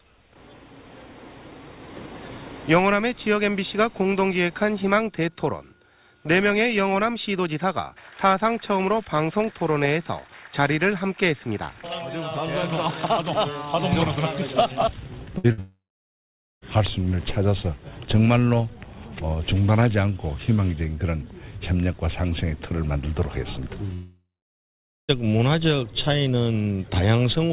영호남의 지역 MBC가 공동 기획한 희망 대토론. 4명의 영호남 시도지사가 사상 처음으로 방송 토론회에서 자리를 함께 했습니다. 아, 너희를 할 수 있는 걸 찾아서 정말로 어, 중단하지 않고 희망적인 그런 협력과 상생의 틀을 만들도록 하겠습니다. 문화적 차이는 다양성으로